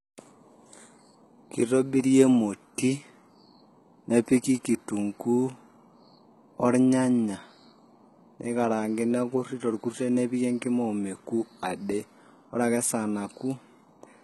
Kitobiri emoti nepiki kitunguu ornyanya niraangi nekurti torkutet nepiki enkima omeku ade ore ake esaa naaoku